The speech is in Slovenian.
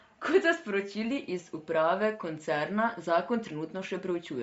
Kot so sporočili iz uprave koncerna, zakon trenutno še preučujejo.